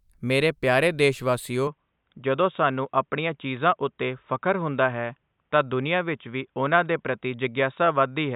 ਮੇਰੇ ਪਿਆਰੇ ਦੇਸ਼ਵਾਸੀਓ, ਜਦੋਂ ਸਾਨੂੰ ਆਪਣੀਆਂ ਚੀਜ਼ਾਂ ਉੱਤੇ ਫਖ਼ਰ ਹੁੰਦਾ ਹੈ ਤਾਂ ਦੁਨੀਆਂ ਵਿੱਚ ਵੀ ਉਨ੍ਹਾਂ ਦੇ ਪ੍ਰਤੀ ਜਿਗਿਆਸਾ ਵਧਦੀ